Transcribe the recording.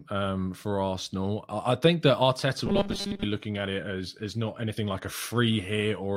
um, for Arsenal. I think that Arteta will obviously be looking at it as as not anything like a free here or